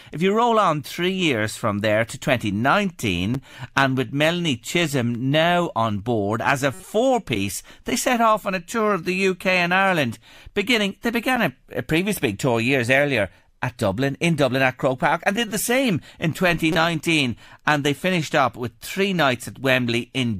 If you roll on three years from there to 2019, and with Melanie Chisholm now on board as a four piece, they set off on a tour of the UK and Ireland, beginning, they began a, a previous big big tour years earlier at Dublin, in Dublin at Croke Park, and did the same in 2019. And they finished up with three nights at Wembley in